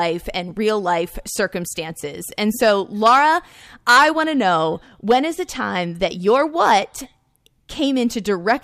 life and real life circumstances. And so, Laura, I want to know when is the time that your what came into direct